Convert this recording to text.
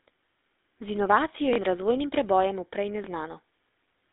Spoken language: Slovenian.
Z inovacijo in razvojnim prebojem v prej neznano.